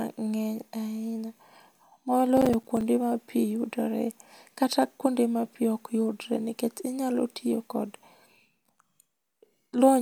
mangeny ahinya moloyo kuonde ma pii yudore kata kuonde ma pii ok yudre nikech inya tiyo gi lony